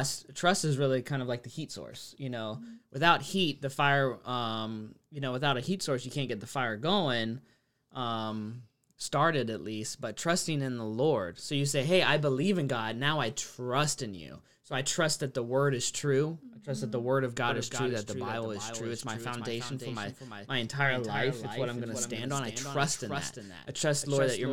trust, trust is really kind of like the heat source, you know, mm-hmm. without heat, the fire, um, you know, without a heat source, you can't get the fire going. Um, started at least, but trusting in the Lord. So you say, Hey, I believe in God. Now I trust in you. So I trust that the word is true. I trust that the mm-hmm. word of God is true, that the Bible is true. It's my foundation for my, my entire life. It's what I'm going to mm-hmm. stand on. I trust in that. I trust, Lord, that you're